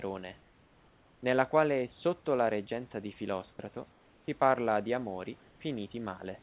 Decamerone, nella quale sotto la reggenza di Filostrato si parla di amori finiti male.